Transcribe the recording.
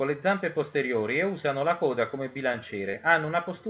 con le zampe posteriori e usano la coda come bilanciere hanno una postura